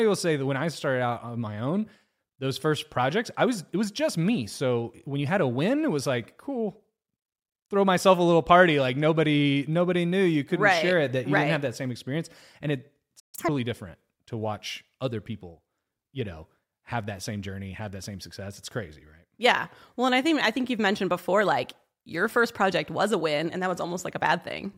will say that when I started out on my own, those first projects, I was, it was just me. So when you had a win, it was like, cool, throw myself a little party. Like nobody, nobody knew you couldn't right. share it that you right. didn't have that same experience. And it, it's totally different to watch other people, you know, have that same journey, have that same success. It's crazy, right? Yeah. Well, and I think I think you've mentioned before, like your first project was a win, and that was almost like a bad thing